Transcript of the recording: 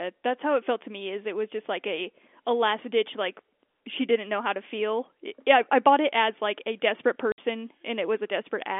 that's how it felt to me is it was just like a a last ditch like she didn't know how to feel. Yeah, I, bought it as like a desperate person and it was a desperate